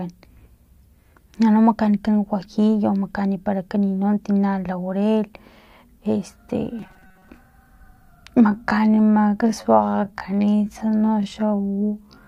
manino na makanikan huajillo makaniparakan no tina laurel este makanimak suakgakgonits noxa u